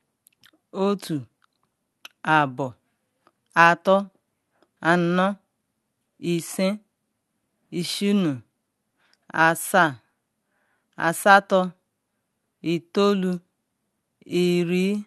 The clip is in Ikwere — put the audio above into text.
Otu, abo, atul, anu, isiu, isinu, asa, asatul, itolu, iri